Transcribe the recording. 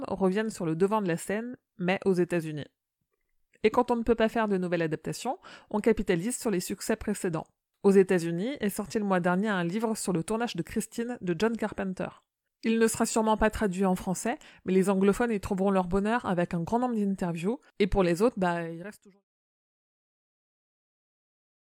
reviennent sur le devant de la scène, mais aux États-Unis. Et quand on ne peut pas faire de nouvelles adaptations, on capitalise sur les succès précédents aux États-Unis est sorti le mois dernier un livre sur le tournage de Christine de John Carpenter. Il ne sera sûrement pas traduit en français, mais les anglophones y trouveront leur bonheur avec un grand nombre d'interviews, et pour les autres, bah, il reste toujours les photos. Dans la même veine, on a appris qu'un